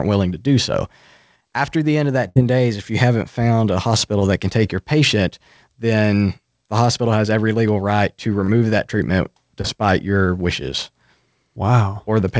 willing to do so. After the end of that 10 days, if you haven't found a hospital that can take your patient, then the hospital has every legal right to remove that treatment despite your wishes. Wow. Or the